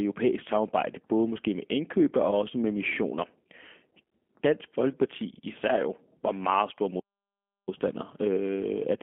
europæisk samarbejde, både måske med indkøb og også med missioner. Dansk Folkeparti især jo var meget store modstander øh, af